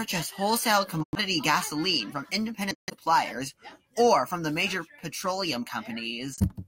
purchase wholesale commodity gasoline from independent suppliers or from the major petroleum companies.